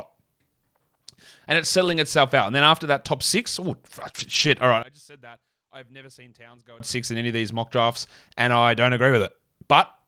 And it's settling itself out. And then after that top six, oh, shit. All right, I just said that. I've never seen Towns go at six in any of these mock drafts, and I don't agree with it. But